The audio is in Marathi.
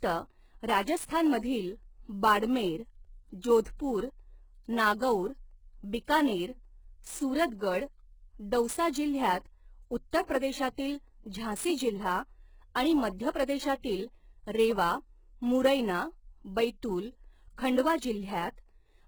राजस्थानमधील बाडमेर, जोधपूर, नागौर, बीकानेर, सूरतगड, दौसा जिल्ह्यांत, उत्तर प्रदेशातील झांसी जिल्हा आणि मध्य प्रदेशातील रेवा, मुरैना, बैतूल, खंडवा जिल्ह्यात,